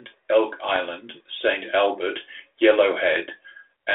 Elk Island, Saint Albert, Yellowhead